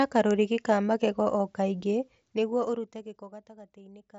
karũrigi ka magego o kaingĩ nĩguo ũrute gĩko gatagatĩ-inĩ ka